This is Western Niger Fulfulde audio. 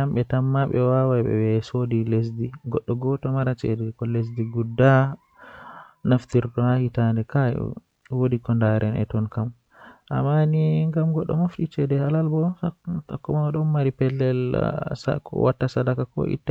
kaɗɗo